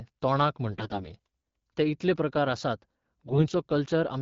तोणाक म्हणटात आमी. ते इतले प्रकार आसात, गोंयचो कल्चर